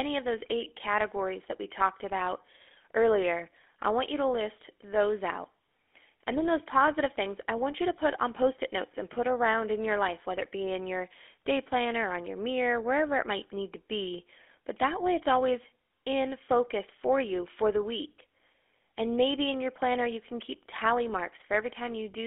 any of those eight categories that we talked about earlier, I want you to list those out. And then those positive things, I want you to put on post it notes and put around in your life, whether it be in your day planner, on your mirror, wherever it might need to be. But that way it's always in focus for you for the week. And maybe in your planner, you can keep tally marks for every time you do